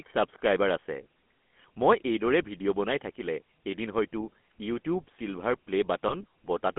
Subscriber আছে। মই এইদৰে ভিডিঅ' বনাই থাকিলে এদিন হয়তো "ইউটিউব ছিলভাৰ প্লে' বাটন" বঁটাটো